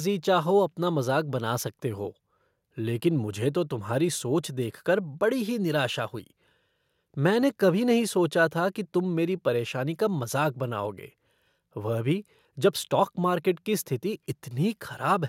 चाहो अपना मज़ाक बना सकते हो, लेकिन मुझे तो तुम्हारी सोच देखकर बड़ी ही निराशा हुई, मैंने कभी नहीं सोचा था कि तुम मेरी परेशानी का मज़ाक बनाओगे, वह भी जब स्टॉक मार्केट की स्थिति इतनी खराब